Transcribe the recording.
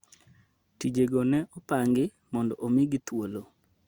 tije go ne opangi mondo omigi thuolo